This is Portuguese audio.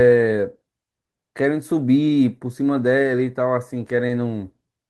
é, querendo subir por cima dela e tal, assim, querendo um,